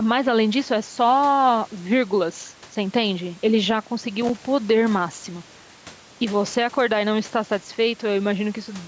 a- mais além disso é só vírgulas, você entende? Ele já conseguiu o poder máximo. E você acordar e não estar satisfeito, eu imagino que isso